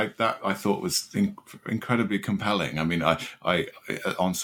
I that I thought was in, incredibly compelling. I mean, I, I, on